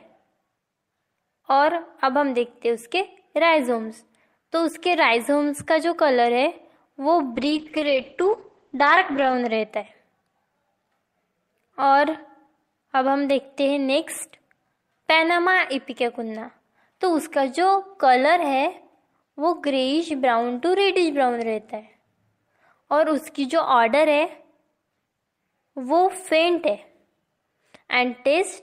और अब हम देखते हैं उसके राइजोम्स तो उसके राइजोम्स का जो कलर है वो brick red to dark brown रहता है और अब हम देखते हैं नेक्स्ट पैनामा कुन्ना तो उसका जो कलर है वो greyish brown to reddish brown रहता है और उसकी जो ऑर्डर है वो फेंट है एंड टेस्ट